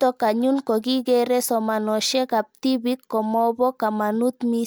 anyun ko kikere somanoshek ab tipik komopo kamanut